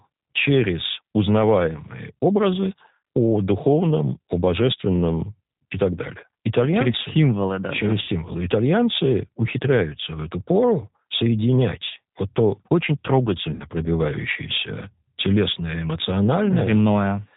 Через узнаваемые образы о духовном, о божественном и так далее. Итальянцы, через символы даже. Через символы. Итальянцы ухитряются в эту пору соединять вот то очень трогательно пробивающееся телесное, эмоциональное. Земное.